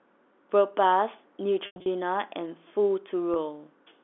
Propass Neutrogena and Futuro